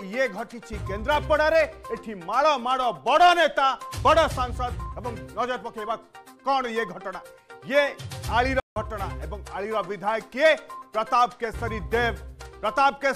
ये घटी केन्द्रापड़े एटी माड़ माड़ बड़ नेता बड़ सांसद नजर पकेबा कौन ये घटना ये आलीर घटना एवं आलीर विधायक किए प्रताप केसरी देव प्रताप